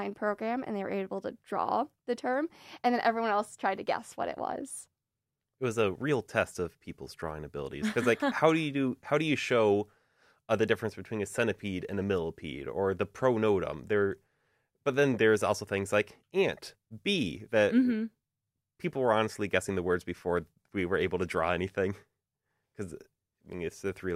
program and they were able to draw the term and then everyone else tried to guess what it was it was a real test of people's drawing abilities because like how do you do how do you show uh, the difference between a centipede and a millipede or the pronotum there but then there's also things like ant bee that mm-hmm. people were honestly guessing the words before we were able to draw anything because i mean it's a three